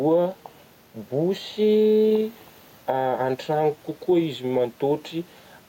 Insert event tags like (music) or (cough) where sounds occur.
amboa, bosy (hesitation) a-an-trano kokoa izy mantôtry